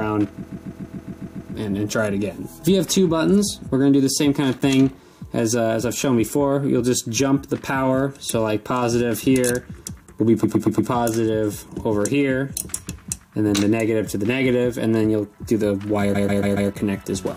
around and, and try it again. If you have two buttons, we're gonna do the same kind of thing as, uh, as I've shown before. You'll just jump the power, so like positive here will be positive over here, and then the negative to the negative, and then you'll do the wire connect as well.